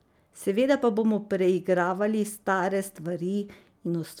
Seveda pa bomo preigravali stare stvari in